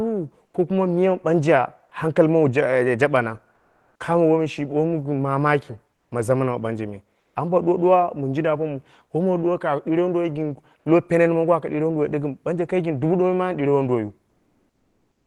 ru ko kuwa miya mɨ ɓanje hankali maawu jaɓana kamo wom shi wom shi mamaki na zaman ma ɓanje me amma bo ɗuwaɗuwa mɨn jinda apomu bo mɨ ɗuwa ka ɗire wonduwoi lo peren mongo aka ɗire wonduwoi ɗɨgɨm ɓanje kai gɨn dubu ɗumoi ma wanɗirwo wonduwoiyu,